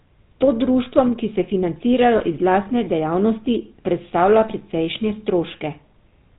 To društvom, ki se financirajo iz lastne dejavnosti, predstavlja precejšnje stroške.